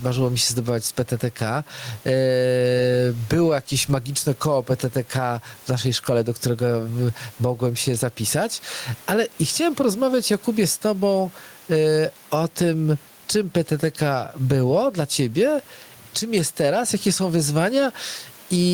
marzyło mi się zdobywać z PTTK. E, było jakieś magiczne koło PTTK w naszej szkole, do którego y, mogłem się zapisać, ale i chciałem porozmawiać, Jakubie, z tobą y, o tym, czym PTTK było dla ciebie, czym jest teraz, jakie są wyzwania i